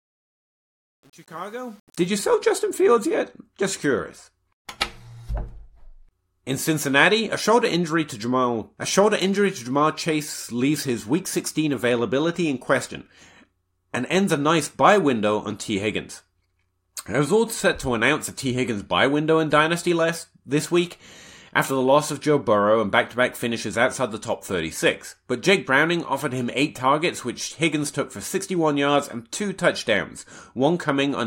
In Chicago, did you sell Justin Fields yet? Just curious. In Cincinnati, a shoulder injury to Jamal a shoulder injury to Ja'Marr Chase leaves his Week 16 availability in question, and ends a nice buy window on Tee Higgins. I was all set to announce a Tee Higgins buy window in Dynasty last this week after the loss of Joe Burrow and back to back finishes outside the top 36, but Jake Browning offered him eight targets, which Higgins took for 61 yards and two touchdowns, one coming on